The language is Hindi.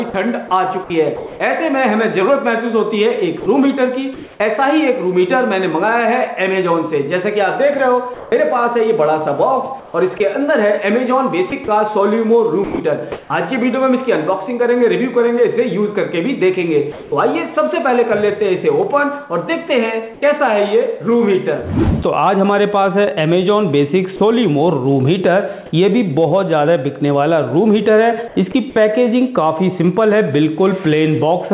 ठंड आ चुकी है ऐसे में हमें ज़रूरत महसूस होती है एक रूम हीटर की ऐसा ही एक रूम हीटर मैंने मंगाया है अमेजोन से जैसे कि आप देख रहे हो मेरे पास है ये बड़ा सा बॉक्स और इसके अंदर है अमेजॉन बेसिक का सोल्यूमो रूम हीटर आज की वीडियो में हम इसकी अनबॉक्सिंग करेंगे रिव्यू करेंगे इसे यूज करके भी देखेंगे तो आइए सबसे पहले कर लेते हैं इसे ओपन और देखते हैं कैसा है ये रूम हीटर तो आज हमारे पास है Amazon basic Solimo room heater ये भी बहुत ज़्यादा बिकने वाला रूम हीटर है इसकी पैकेजिंग काफ़ी सिंपल है बिल्कुल प्लेन बॉक्स